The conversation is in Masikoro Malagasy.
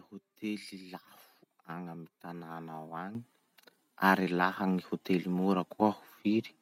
hotely lafo agny amy tanànao agny? Ary laha gny hotely mora koa firy?